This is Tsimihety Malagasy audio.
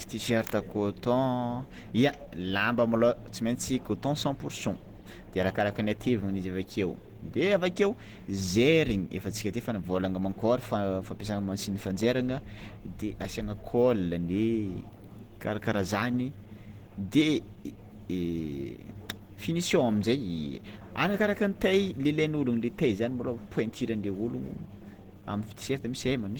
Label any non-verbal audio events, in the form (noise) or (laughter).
tiserta coton, ia lamba malôha tsy mentsy coton cent pour cent, de arakaraka ny ateviny izy avakeo de avakeo ze regny efa tsika efa nivolagna mankôry fampiasana masina fanjairana, de asiagna colagny e, karakara zany de i (hesitation) finition aminjey arakaraka ny taille le ilain'olo amle taille zany malô pointuranle ologno amy fi- tiserta misy M,